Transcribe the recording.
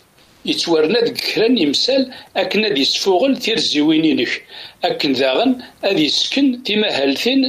Ittwarna deg kra n ismal akken ad isfuγel tirziwin inek , akken daγen ad d-yesken timahaltin